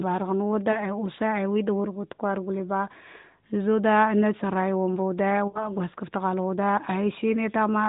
umba ghan wude we dawargha wade lewa guleba azude natsa za uwa juwvadembe gaskefa wude ay shrie tama